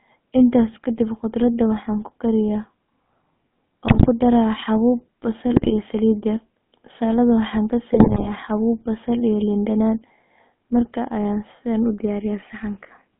Intas kadib kudrada waxaan kukariyaah oon kudaraah xawaj basal iyo salid yar salada waxaan kasameyaah xabub basal iyo lin danan markas an diyariyaah saxanka.